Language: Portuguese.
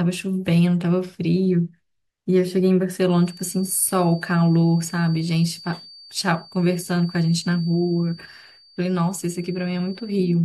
tava chovendo, tava frio, e eu cheguei em Barcelona, tipo assim, sol, calor, sabe? Gente fa- chá- conversando com a gente na rua, falei, nossa, isso aqui pra mim é muito Rio,